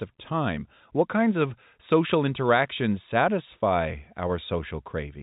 of time? What kinds of social interactions satisfy our social cravings?